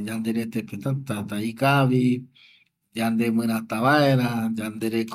yande retepe täta ikavi ñanepƚrata vaera yanderekove